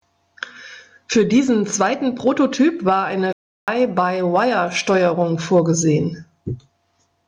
Für diesen zweiten Prototyp war eine Fly-by-wire-Steuerung vorgesehen.